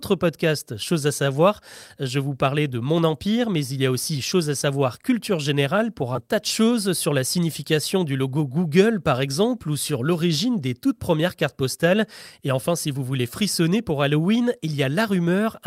autres podcasts. Chose à savoir, je vous parlais de Mon Empire, mais il y a aussi Chose à savoir Culture Générale pour un tas de choses sur la signification du logo Google, par exemple, ou sur l'origine des toutes première carte postale. Et enfin, si vous voulez frissonner pour Halloween, il y a La Rumeur,